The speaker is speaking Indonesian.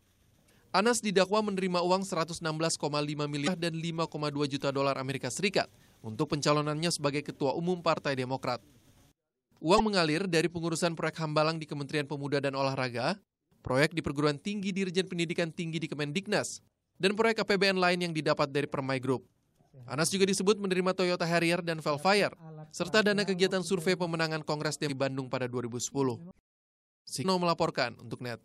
Anas didakwa menerima uang 116,5 miliar dan 5,2 juta dolar Amerika Serikat untuk pencalonannya sebagai Ketua Umum Partai Demokrat. Uang mengalir dari pengurusan proyek Hambalang di Kementerian Pemuda dan Olahraga, proyek di perguruan tinggi Dirjen Pendidikan Tinggi di Kemendiknas, dan proyek APBN lain yang didapat dari Permai Group. Ya. Anas juga disebut menerima Toyota Harrier dan Velfire, serta dana kegiatan survei pemenangan Kongres di Bandung pada 2010. Sigit melaporkan untuk NET.